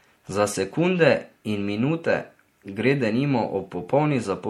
Za sekunde in minute gre denimo ob popolni